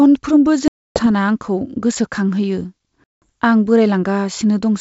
खनफ्रोमबो साना आंखौ गोसोखांहोयो आं बोराइलांगासिनो